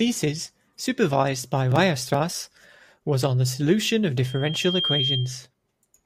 thesis, supervised by Weierstrass, was on the solution of differential equations.